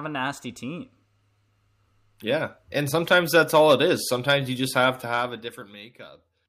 a nasty team. Yeah. And sometimes that's all it is. Sometimes you just have to have a different makeup,